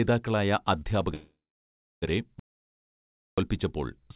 ജേതാക്കളായ അദ്ധ്യാപകരെ തോൽപ്പിച്ചപ്പോൾ